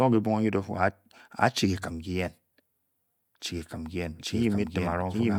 mu kibong o-nyiding, chi kikim ki yen Nkyi ke bi muu bi tim arong bi fuu